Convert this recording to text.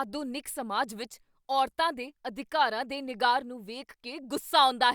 ਆਧੁਨਿਕ ਸਮਾਜ ਵਿੱਚ ਔਰਤਾਂ ਦੇ ਅਧਿਕਾਰਾਂ ਦੇ ਨਿਘਾਰ ਨੂੰ ਵੇਖ ਕੇ ਗੁੱਸਾ ਆਉਂਦਾ ਹੈ।